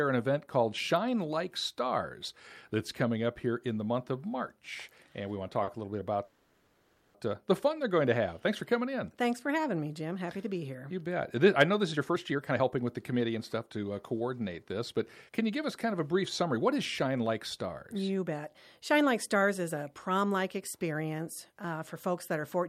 an event called Shine Like Stars that's coming up here in the month of March and we want to talk a little bit about uh, the fun they're going to have. Thanks for coming in. Thanks for having me, Jim. Happy to be here. You bet. I know this is your first year kind of helping with the committee and stuff to uh, coordinate this, but can you give us kind of a brief summary? What is Shine Like Stars? You bet. Shine Like Stars is a prom like experience uh, for folks that are 14